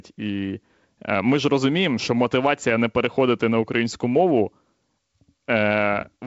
і е, ми ж розуміємо, що мотивація не переходити на українську мову, е,